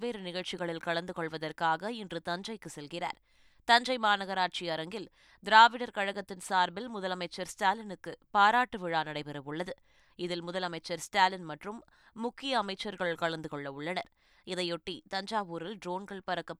பல்வேறு நிகழ்ச்சிகளில் கலந்து கொள்வதற்காக இன்று தஞ்சைக்கு செல்கிறார் தஞ்சை மாநகராட்சி அரங்கில் திராவிடர் கழகத்தின் சார்பில் முதலமைச்சர் ஸ்டாலினுக்கு பாராட்டு விழா நடைபெறவுள்ளது இதில் முதலமைச்சர் ஸ்டாலின் மற்றும் முக்கிய அமைச்சர்கள் கலந்து கொள்ள உள்ளனர் இதையொட்டி தஞ்சாவூரில் ட்ரோன்கள் பறக்க